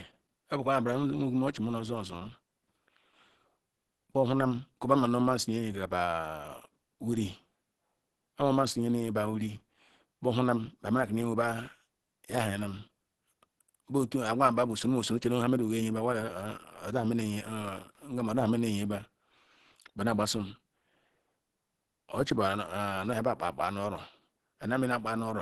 nbuka nabara nwere m ochichi me na zu ozu nbohulam nmasi nye-yegarra bah wuri oh mali nye-nyegaba wuri nbo hulam nhiahalam beh otu osun neche owere nme se nyeba oda nmeje nyeba ochichi bu anoh wa-akpa-kpa nu oro and arm ena akpa nu oro